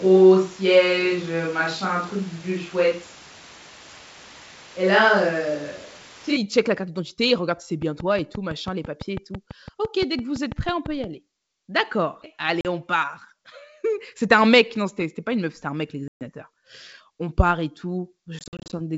siège, euh, machin, truc bidule chouette. Et là, euh, tu sais, il check la carte d'identité, il regarde si c'est bien toi et tout, machin, les papiers et tout. Ok, dès que vous êtes prêt, on peut y aller. D'accord, allez, on part. c'était un mec, non, c'était, c'était pas une meuf, c'était un mec, l'examinateur. On part et tout, je sors du centre